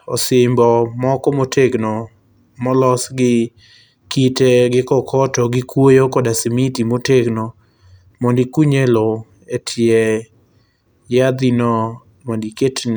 osimbo moko motegno molos gi kite ,gi kokoto ,gi kuoyo koda simiti motegno mondo ikuny e loo e tie yadhi no mondo iketne